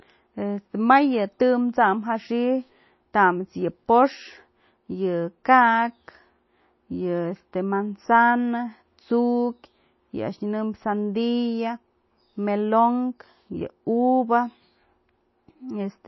Este may yë tëm sam ja xi'i tamës yë pox, yë ka'ak, yë este manzana, tsu'ukyë, yë a'ax nyënëmbyë sandia, melon, yë uva, este